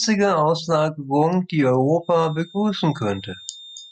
einzige Auslagerung, die Europa begrüßen könnte.